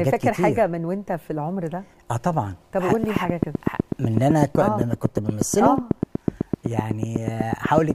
حاجات فاكر كتير. حاجه من وانت في العمر ده اه طبعا طب قول لي حاجه كده من انا ك... آه. كنت بمثله آه. يعني هقول